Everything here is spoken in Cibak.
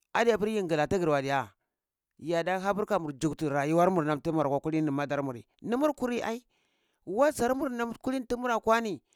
adega pur yin gla tigir wa diya, yada hapur kamur juktu rayuwar mu nam tumur kwa kullini madar muvi, nimur kuri ai wazar mur nam kuli tu mura kwa ni,